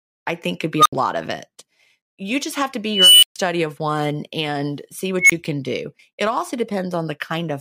I think could be lot of it. You just have to be study of one and see what you can do. It also depends on the kind of